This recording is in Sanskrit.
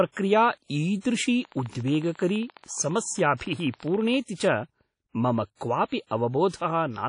ईदृशी उद्वेगकरी, समस्याभिः पूर्णेति च मम क्वापि अवबोधः